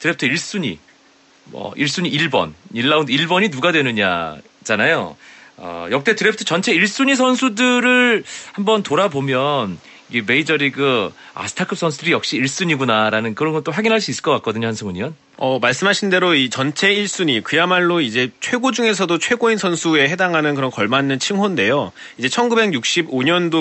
드래프트 1순위. 뭐 1순위 1번, 1라운드 1번이 누가 되느냐잖아요. 어, 역대 드래프트 전체 1순위 선수들을 한번 돌아보면 이 메이저리그 아스타급 선수들이 역시 1순위구나라는 그런 것도 확인할 수 있을 것 같거든요, 한승훈 의원. 어, 말씀하신 대로 이 전체 1순위 그야말로 이제 최고 중에서도 최고인 선수에 해당하는 그런 걸맞는 칭호인데요. 이제 1965년도부터